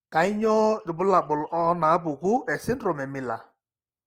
Kainyio irbulabul onaapuku esindirom eMiller?